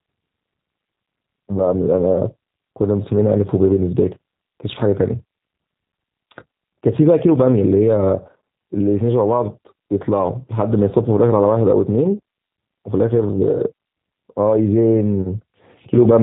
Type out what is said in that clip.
لا انا كنا مسمينها الف وب بالنسبة لي كانش في حاجة تانية كانت في بقى كيلو بامية اللي هي الاتنين شبه بعض يطلعوا لحد ما يصفوا في الاخر على واحد او اتنين وفي الاخر اه يزين كيلو باميه